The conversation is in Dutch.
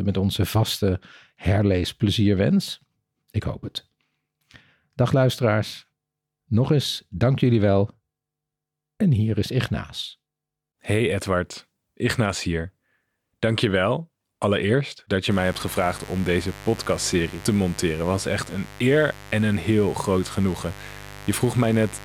met onze vaste herleesplezierwens? Ik hoop het. Dag luisteraars, nog eens dank jullie wel. En hier is Ignaas. Hey Edward, Ignaas hier. Dank je wel Allereerst dat je mij hebt gevraagd om deze podcastserie te monteren. Was echt een eer en een heel groot genoegen. Je vroeg mij net